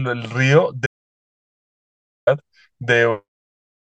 el río de de